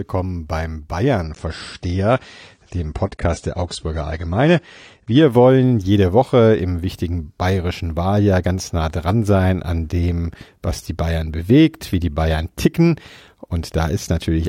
willkommen beim Bayernversteher, dem Podcast der Augsburger Allgemeine. Wir wollen jede Woche im wichtigen bayerischen Wahljahr ganz nah dran sein an dem, was die Bayern bewegt, wie die Bayern ticken. Und da ist natürlich